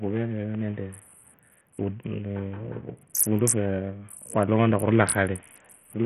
khuvere nende. fundufwakhalunda khurala khale,